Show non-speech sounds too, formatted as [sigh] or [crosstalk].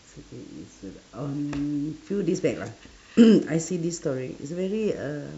today is what on few days back lah [coughs] I see this story it's very um